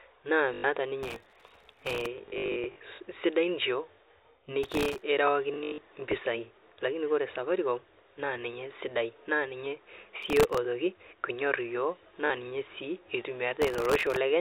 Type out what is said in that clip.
meeta ninche sidanisho {lakini} ore safaricom, naa ninye esidai naa ninye sii aitoki kinyorr yook naa ninye sii eitumitumiai tolosho lekenya